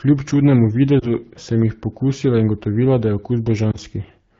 Kljub čudnemu videzu sem jih pokusila in ugotovila, da je okus božanski.